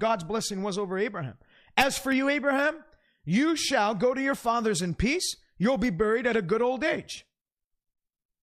God's blessing was over Abraham. As for you, Abraham, you shall go to your fathers in peace. You'll be buried at a good old age.